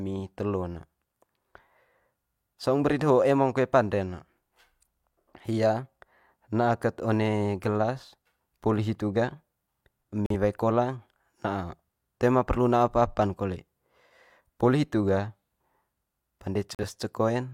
emi telu'n ne. Saung berit ho emong koe pande'n ne hia na ket one gelas poli hitu ga emi wae kolang na, toe ma perlu na apa apa'n kole. Poli hitu ga pande ces cekoen,